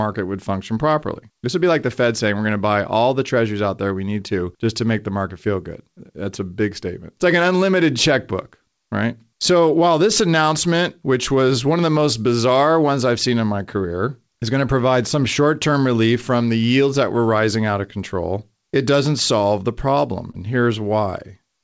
market would function properly. This would be like the Fed saying, we're going to buy all the treasuries out there we need to just to make the market feel good. That's a big statement. It's like an unlimited checkbook, right? So while this announcement, which was one of the most bizarre ones I've seen in my career, is going to provide some short term relief from the yields that were rising out of control, it doesn't solve the problem. And here's why